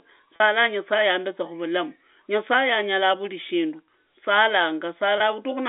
salaa za nyasaye ambeza kuvulamu, nyasaye anyala vulishindu, salanga vutukhu na